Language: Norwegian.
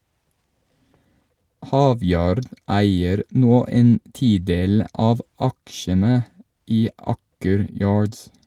Havyard eier nå en tidel av aksjene i Aker Yards.